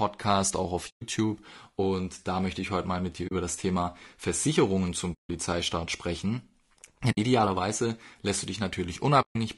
Podcast auch auf YouTube und da möchte ich heute mal mit dir über das Thema Versicherungen zum Polizeistart sprechen. Und idealerweise lässt du dich natürlich unabhängig